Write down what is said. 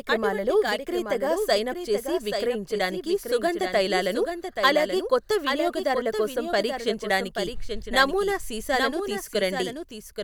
అటువంటి కార్యక్రమాలలో విక్రేతగా సైన్ అప్ చేసి విక్రయించడానికి సుగంధ తైలాలను, అలాగే కొత్త వినియోగదారుల కోసం పరీక్షించడానికి నమూనా సీసాలను తీసుకురండి.